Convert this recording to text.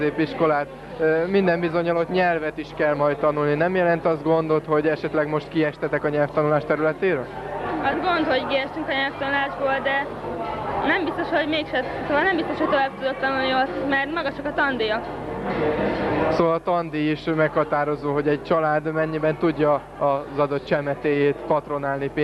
Szakközépiskolát minden bizonyal ott nyelvet is kell majd tanulni. Nem jelent az gondot, hogy esetleg most kiestetek a nyelvtanulás területéről? Az gond, hogy kiestünk a nyelvtanulásból, de nem biztos, hogy mégsem, szóval nem biztos, hogy tovább tudok tanulni ott, mert magasak a tandíjak. Szóval a tandíj is meghatározó, hogy egy család mennyiben tudja az adott csemetéjét patronálni